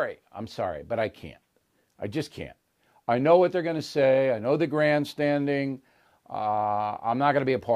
I'm sorry, but I can't. I just can't. I know what they're going to say. I know the grandstanding. Uh, I'm not going to be a part